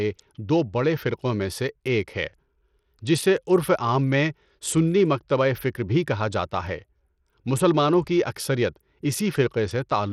دو بڑے فرقوں میں سے ایک ہے، جسے عرف عام میں سنی مکتبہ فکر بھی کہا جاتا ہے، مسلمانوں کی اکثریت اسی فرقے سے تعلق